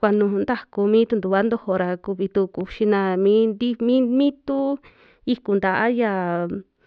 tukua nuu ntaku mi tuntuva ntojo ra, kuvitu kuxina mi tii, mi tuu iku taa yiaa